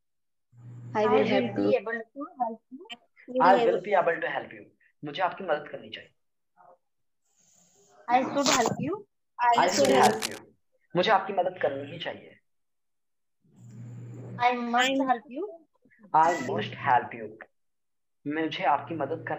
I will be able to help you मुझे आपकी मदद करनी चाहिए I should help you I should help you मुझे आपकी मदद करनी ही चाहिए I must help you I must help you मुझे आपकी मदद